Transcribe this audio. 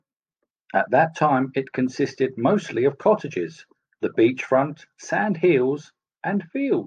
At that time it consisted mostly of cottages, the beach front, sand-hills and fields.